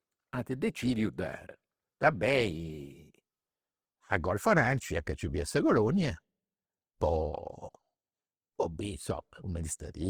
ant decidiu de a Golfo Aranci a ca nci fiat sa colonia po po biri, insoma, cumenti stadia,